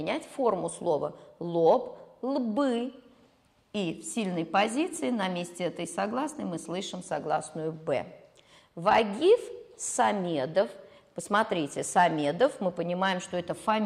менять форму слова. Лоб, лбы. И в сильной позиции на месте этой согласной мы слышим согласную «б». Вагиф Самедов. Посмотрите, Самедов, мы понимаем, что это